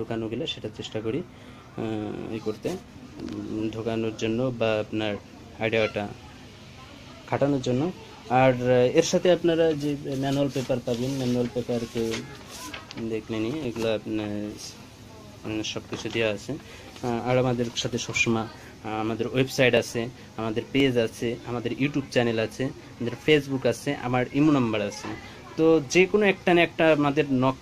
ঢোকানো গেলে সেটা চেষ্টা করি ই করতে ঢোকানোর জন্য বা আপনার আইডিয়াটা খাটানোর জন্য আর এর সাথে আপনারা যে ম্যানুয়াল পেপার পাবেন ম্যানুয়াল পেপারকে দেখলেনি এগুলো আপনার সব কিছু দেওয়া আছে আর আমাদের সাথে সবসময় আমাদের ওয়েবসাইট আছে আমাদের পেজ আছে আমাদের ইউটিউব চ্যানেল আছে আমাদের ফেসবুক আছে আমার ইমো নাম্বার আছে তো যে কোনো একটা না একটা আমাদের নক